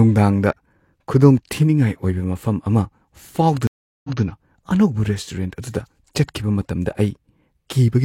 ꯅꯨꯡꯗꯥꯡꯗ ꯈꯨꯗꯣꯡꯊꯤꯅꯤꯡꯉꯥꯏ ꯑꯣꯏꯕ ꯃꯐꯝ ꯑꯃ ꯐꯥꯎꯗꯨꯅ ꯑꯅꯧꯕ ꯔꯦꯁꯇꯨꯔꯦꯟꯠ ꯑꯗꯨꯗ ꯆꯠꯈꯤꯕ ꯃꯇꯝꯗ ꯑꯩ ꯀꯤꯕꯒꯤ